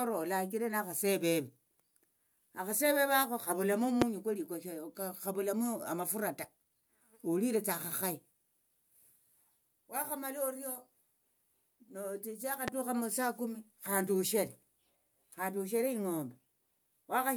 oro olachire nakhaseveve akhaseveve hakho khavulamo omunyu kwe likes likoshe khavulamo amafura ta oliretsa akhakhaya wakhamala orio tsiakhatukha musaa kumi khandi vushiere khandi oshere ing'ombe wakhashere